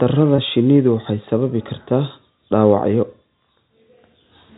darada shinnidu waxay sababi kartaa dhaawacyo.